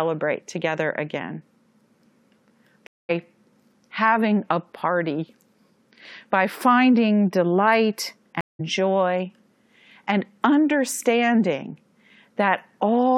celebrate together again, by having a party, by finding delight and joy and understanding that all